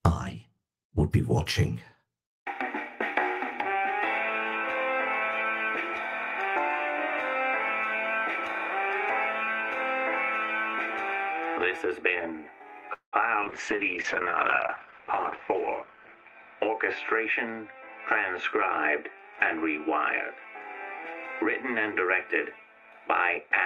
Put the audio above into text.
I would be watching. Cloud City Sonata, Part 4. Orchestration, transcribed, and rewired. Written and directed by